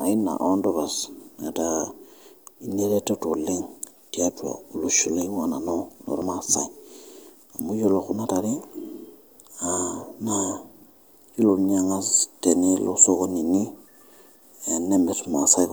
aina ondupas neta neretoto oleng teatua losho laingua nanu lolmaasai, amu iyolo kuna tare naa ore ninye engas tinilo sokoni inyi neya nemir lmaaai